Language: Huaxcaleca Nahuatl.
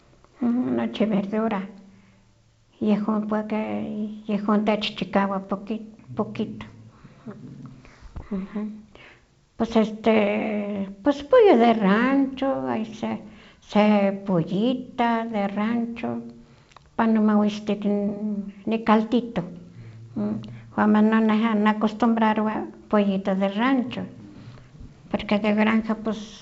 nochi verdura yehon ke yehon techchikawa poqui- poquito, pus este pus pollo de rancho se pollita de rancho pano mawistik n ni caldito, wan manon niacostumbrarowa pollito de rancho porque de granja pus